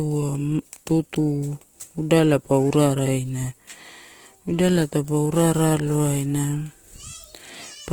euwa tutu udala pa uraraina. Dala urara aloaina pa